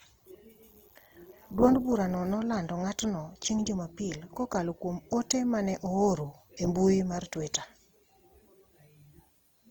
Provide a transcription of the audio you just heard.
Dwond burano nolando ng’atno chieng’ Jumapil kokalo kuom ote ma ne ooro e mbui mar Twitter.